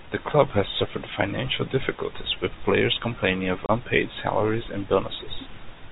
The club has suffered financial difficulties, with players complaining of unpaid salaries and bonuses.